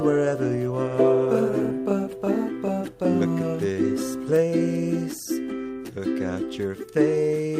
wherever you are? Look at this place, look at your